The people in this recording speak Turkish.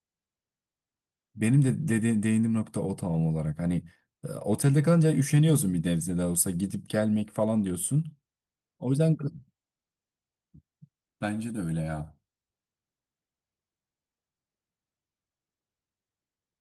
benim de dedi, değindiğim nokta o tam olarak hani e, otelde kalınca üşeniyorsun bir nebze de olsa gidip gelmek falan diyorsun. O yüzden bence de öyle ya.